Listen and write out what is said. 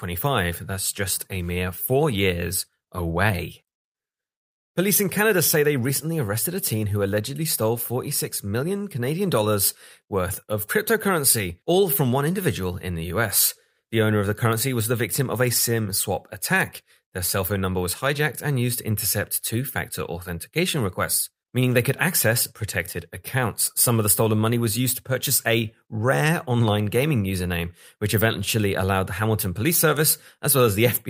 2025. That's just a mere four years away. Police in Canada say they recently arrested a teen who allegedly stole 46 million Canadian dollars worth of cryptocurrency, all from one individual in the US. The owner of the currency was the victim of a SIM swap attack. Their cell phone number was hijacked and used to intercept two factor authentication requests meaning they could access protected accounts. Some of the stolen money was used to purchase a rare online gaming username, which eventually allowed the Hamilton Police Service, as well as the